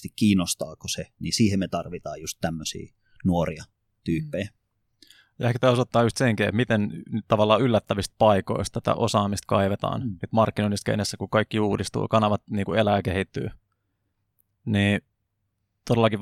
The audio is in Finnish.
kiinnostaako se, niin siihen me tarvitaan just tämmöisiä nuoria tyyppejä. Mm. Ja ehkä tämä osoittaa just senkin, että miten tavallaan yllättävistä paikoista tätä osaamista kaivetaan. Mm. Nyt markkinoinnissa kenessä, kun kaikki uudistuu, kanavat niin kuin elää ja kehittyy, niin todellakin